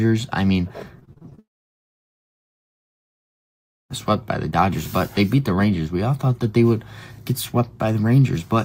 I mean, got swept by the Dodgers, but they beat the Rangers. We all thought that they would get swept by the Rangers, but